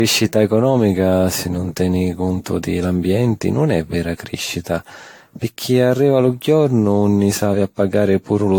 crìscita econòmica, si nun teni cuntu di l’ambienti, nun è vera crìscita, picchì arriva lu jornu unni s’havi a pagari puru lu